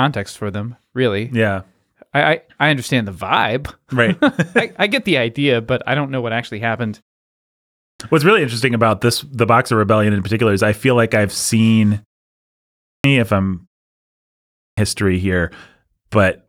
context for them really. Yeah. I, I, I understand the vibe. Right. I, I get the idea, but I don't know what actually happened What's really interesting about this, the Boxer Rebellion in particular, is I feel like I've seen, me if I'm history here, but